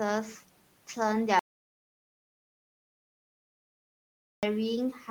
turned their carrying